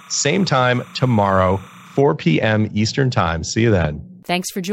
same time tomorrow, 4 p.m. Eastern Time. See you then. Thanks for